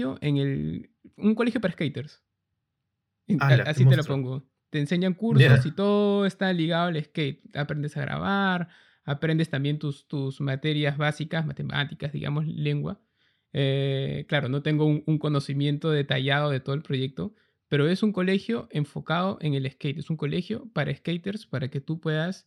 en el. un colegio para skaters. Ah, así te, lo pongo. Te enseñan cursos y todo está ligado al skate. Aprendes a grabar, aprendes también tus, tus materias básicas, matemáticas, digamos, lengua. Eh, claro, no tengo un, conocimiento detallado de todo el proyecto, pero es un colegio enfocado en el skate. Es un colegio para skaters, para que tú puedas,